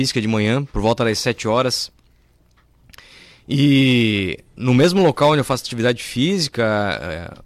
física de manhã, por volta das 7 horas, e no mesmo local onde eu faço atividade física,